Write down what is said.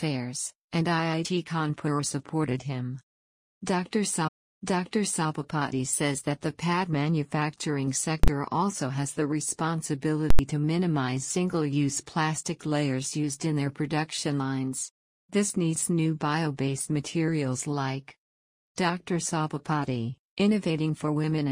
Affairs, and IIT Kanpur supported him. Dr. Sabapati says that the pad manufacturing sector also has the responsibility to minimize single-use plastic layers used in their production lines. This needs new bio-based materials like Dr. Sabapati, innovating for women